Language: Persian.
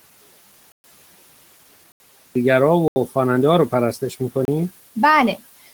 چطور؟ یعنی ما به جای خدا بازیگرا و خواننده رو پرستش میکنیم؟ بله